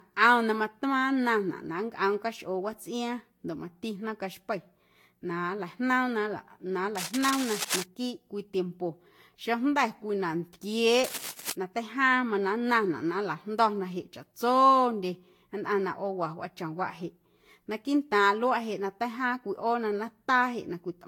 ꞌom na matmaaⁿ nnaⁿnaꞌ na nncꞌoom caxꞌoo watsꞌiaaⁿ ndoꞌ mati jnoom caxpei na nlajnoomna na nlajoomna naquiiꞌ cwii tiempo xeⁿjnda̱ cwii na ntquieeꞌ na teijaaⁿ mana na nnaⁿnaꞌ na nlajndo̱na jeꞌ chaꞌtsondye nnꞌaⁿ na ꞌoowa wꞌaachomwaꞌ jeꞌ naquiiꞌntaaⁿꞌ luaꞌ jeꞌ na teijaaⁿ cwiꞌoona nataa jeꞌ na